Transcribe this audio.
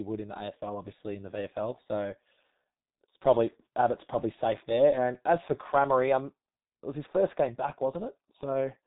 would in the AFL, obviously in the VFL. So it's probably Abbott's probably safe there. And as for Cramery, um, it was his first game back, wasn't it? So